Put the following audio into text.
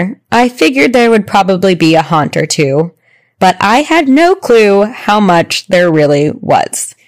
I figured there would probably be a haunt or two, but I had no clue how much there really was.